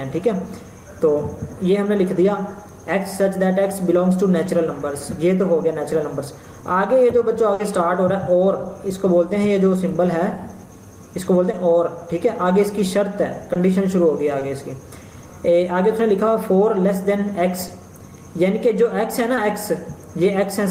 हैं ठीक है तो ये हमने लिख दिया x such that x belongs to natural numbers ये तो हो गया नेचुरल नंबर्स आगे ये जो बच्चों आगे स्टार्ट हो रहा है और इसको बोलते हैं ये जो सिंबल है इसको बोलते हैं और ठीक है आगे इसकी शर्त है कंडीशन शुरू होगी आगे इसकी ए, आगे उसने लिखा हुआ फोर लेस देन एक्स यानी कि जो एक्स है ना एक्स ये एक्स हैं